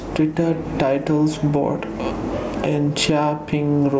Strata Titles Board and Chia Ping